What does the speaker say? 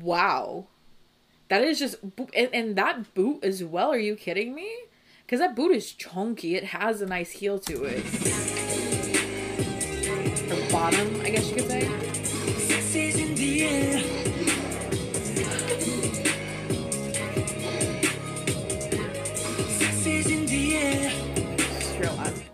Wow. That is just, and, and that boot as well. Are you kidding me? Because that boot is chunky. It has a nice heel to it. bottom, I guess you could say.